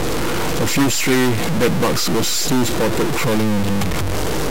A few stray bedbugs were still spotted crawling on him